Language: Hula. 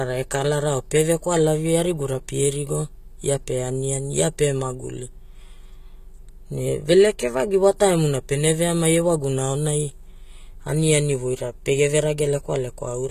e kalarao, pe vekwalavi, arigura pie rigo, ia pe aniani, Ia pe maguli. Veleke vagi wa taimuna pene veamai ewaguna aonai aniani voira pegeve rage lekwalekwa